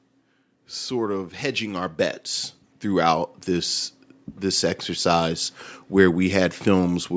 sort of hedging our bets throughout this this exercise where we had films where